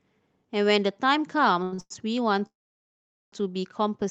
and when the time comes we want to be